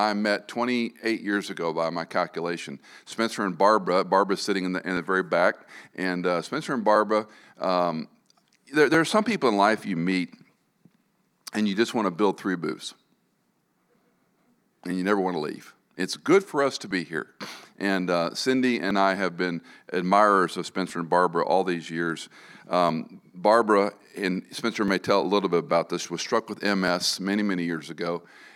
I met 28 years ago by my calculation. Spencer and Barbara, Barbara's sitting in the, in the very back, and uh, Spencer and Barbara, um, there, there are some people in life you meet and you just want to build three booths, and you never want to leave. It's good for us to be here. And uh, Cindy and I have been admirers of Spencer and Barbara all these years. Um, Barbara, and Spencer may tell a little bit about this, was struck with MS many, many years ago.